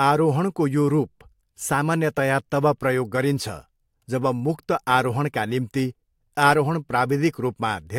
आरोहणको यो रूप सामान्यतया तब प्रयोग गरिन्छ जब मुक्त आरोहणका निम्ति आरोहण प्राविधिक रूपमा